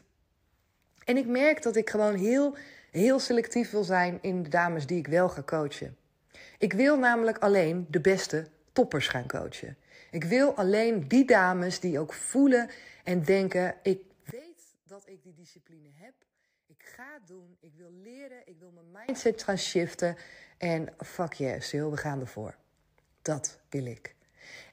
En ik merk dat ik gewoon heel, heel selectief wil zijn in de dames die ik wel ga coachen. Ik wil namelijk alleen de beste toppers gaan coachen. Ik wil alleen die dames die ook voelen en denken: ik weet dat ik die discipline heb. Ik ga het doen. Ik wil leren. Ik wil mijn mindset gaan shiften. En fuck je, Sil, we gaan ervoor. Dat wil ik.